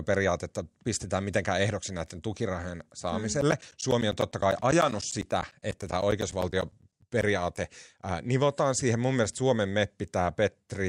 pistetään mitenkään ehdoksi näiden tukirahojen saamiselle. Mm. Suomi on totta kai ajanut sitä, että tämä oikeusvaltio periaate ää, nivotaan siihen. Mun mielestä Suomen meppi tämä Petri